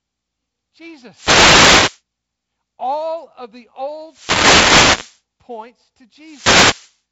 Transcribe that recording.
Jesus. All of the Old Testament points to Jesus.